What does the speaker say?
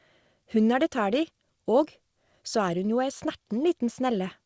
Hun er det tæl i, og, så er hun jo ei snerten liten snelle.